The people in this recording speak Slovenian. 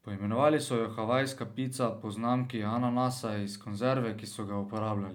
Poimenovali so jo havajska pica po znamki ananasa iz konzerve, ki so ga uporabljali.